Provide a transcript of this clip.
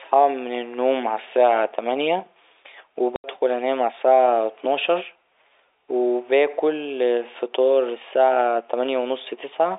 بصحى من النوم على الساعة تمانية وبدخل أنام على الساعة أتناشر وباكل فطار الساعة تمانية ونص تسعة